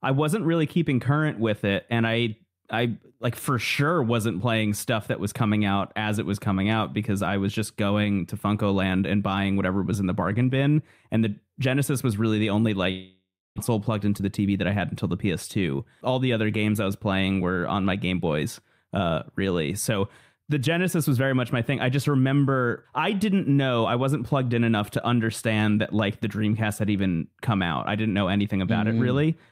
I wasn't really keeping current with it, and I I like for sure wasn't playing stuff that was coming out as it was coming out because I was just going to FuncoLand and buying whatever was in the bargain bin. And the Genesis was really the only like console plugged into the TV that I had until the PS2. All the other games I was playing were on my Game Boys, uh, really. So the Genesis was very much my thing. I just remember I didn't know I wasn't plugged in enough to understand that like the Dreamcast had even come out. I didn't know anything about mm-hmm. it mm. really.